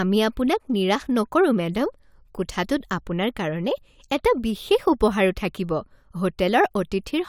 আমি আপোনাক নিৰাশ নকৰোঁ মেডাম। কোঠাটোত আপোনাৰ কাৰণে এটা বিশেষ উপহাৰো থাকিব হোটেলৰ অতিথিৰ